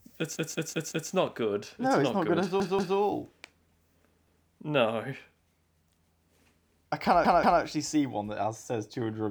It's not good. No, it's, not, not good. good at all. No. I can't actually see one that says 200